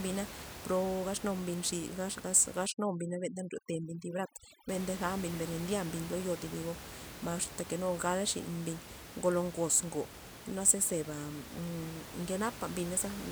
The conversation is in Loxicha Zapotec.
bro gaxnu xi gax- gax na benta nryote ty brata ben ndeza mbin mbere ya mbin lo yo tigob ma'a axta ke na gal xin mbin ngolo ngoz ngo naze zeba nke napa mbinaza